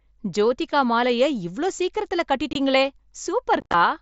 ஜோதிகா மாலைய இவ்ளோ சீக்கிரத்துல காட்டிட்டீங்களே. சூப்பர்க்கா.